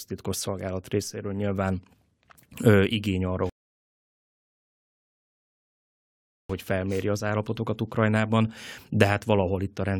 szolgálat részéről nyilván ö, igény arra, hogy felméri az állapotokat Ukrajnában, de hát valahol itt a